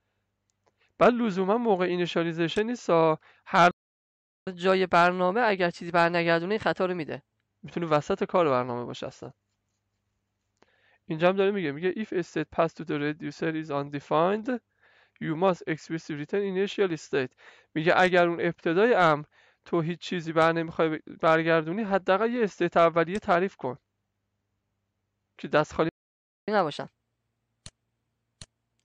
بعد لزوما موقع اینیشالیزیشن نیست هر جای برنامه اگر چیزی برنگردونه این خطا رو میده میتونه وسط کار برنامه باشه اصلا اینجا هم داره میگه میگه if state pass to the reducer is undefined you must explicitly return initial میگه اگر اون ابتدای امر تو هیچ چیزی بر نمیخوای برگردونی حداقل یه استیت اولیه تعریف کن که دست خالی نباشن